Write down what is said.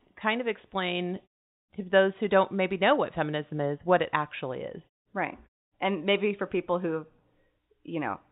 kind of explain to those who don't maybe know what feminism is what it actually is, right? And maybe for people who, you know,